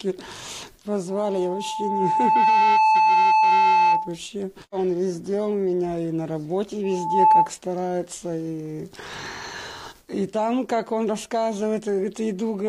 Позвали, я вообще не, эмоции переполняют вообще. Он везде у меня, и на работе везде, как старается, и... И там, как он рассказывает, говорит, иду,